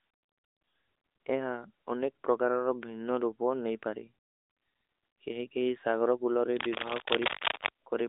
ଯହାଂ ଅନେକ। ପ୍ରକାରାର ଭୀନ ରୂପଵ ନହୀଂ ପାରେ କେହେ କେହୀ ସାଗରକୁଲରେ। ଵିଭାଵ କରେ